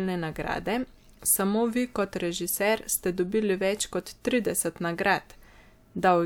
nagrade, samo vi kot režiser ste dobili več kot trideset nagrad, da o